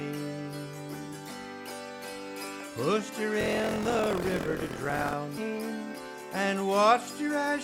rain. Pushed her in the river to drown. rain. And watched her as